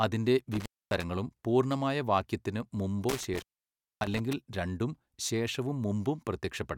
അതിന്റെ തരങ്ങളും പൂർണ്ണമായ വാക്യത്തിന് മുമ്പോ രണ്ടും ശേഷവും മുമ്പും പ്രത്യക്ഷപ്പെടാം.